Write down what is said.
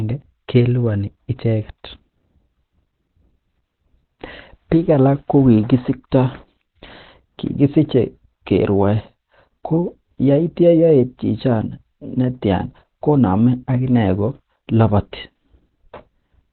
keliboni icheket. Bik alak ko kikisikto kikisiche keruon ko yeityo yeyet chichon netyan konome akinee kilopoti.